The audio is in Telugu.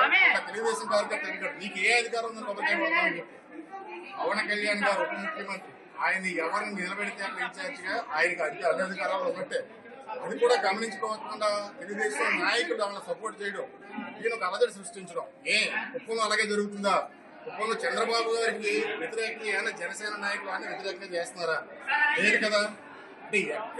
ఒక తెలుగుదేశం కార్యకర్త అడిగాడు నీకు ఏ అధికారం ఉందని కొబ్బరికాయ పవన్ కళ్యాణ్ గారు ఉప ముఖ్యమంత్రి ఆయన ఎవరిని నిలబెడితే అక్కడ ఇన్ఛార్జిగా ఆయనకి అధిక అధికారాలు ఉన్నట్టే అది కూడా గమనించుకోకుండా తెలుగుదేశం నాయకుడు ఆమె సపోర్ట్ చేయడం ఈయన ఒక అలజడి సృష్టించడం ఏ కుప్పంలో అలాగే జరుగుతుందా కుప్పంలో చంద్రబాబు గారికి వ్యతిరేకంగా ఏమైనా జనసేన నాయకులు అని వ్యతిరేకంగా చేస్తున్నారా లేదు కదా అంటే ఎక్కడ